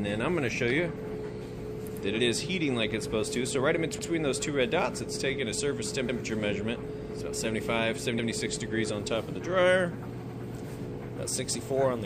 then I'm going to show you that it is heating like it's supposed to. So right in between those two red dots, it's taking a surface temperature measurement. It's about 75, 76 degrees on top of the dryer, about 64 on the